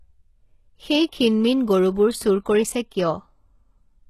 সেই ক্ষীণ মিন গৰুবোৰ চুৰ কৰিছে কিয়